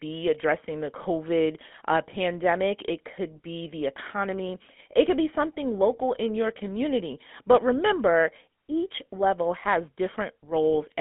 be addressing the COVID uh, pandemic, it could be the economy, it could be something local in your community. But remember, each level has different roles